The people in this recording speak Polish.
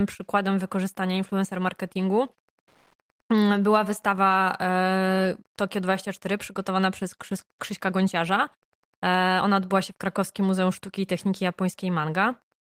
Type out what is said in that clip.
przykładem wykorzystania influencer marketingu mm, była wystawa e, Tokio 24 przygotowana przez Krzyśka Gąciarza. E, ona odbyła się w Krakowskim Muzeum Sztuki i Techniki Japońskiej Manga.